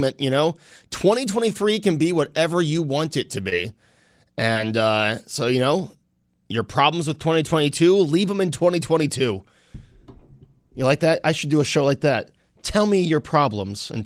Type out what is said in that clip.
segment, you know, 2023 can be whatever you want it to be. And uh, so, you know, your problems with 2022, leave them in 2022. You like that? I should do a show like that. Tell me your problems in